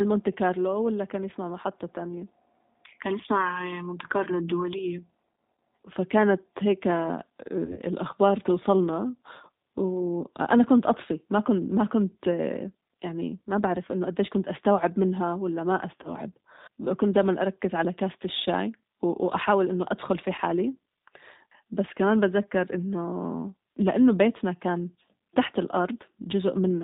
المونتي كارلو ولا كان يسمع محطة تانية؟ كان يسمع آه، مونتي كارلو الدولية فكانت هيك آه، الأخبار توصلنا وأنا كنت أطفي ما كنت ما كنت آه، يعني ما بعرف إنه قديش كنت أستوعب منها ولا ما أستوعب كنت دائما أركز على كاسة الشاي وأحاول إنه أدخل في حالي بس كمان بتذكر إنه لأنه بيتنا كان تحت الأرض جزء منه